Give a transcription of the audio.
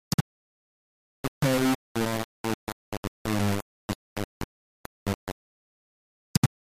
Suppose one wishes to determine just how biased an unfair coin is.